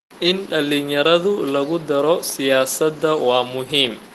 In dhalinyarada lagu daro siyaasadda waa muhiim.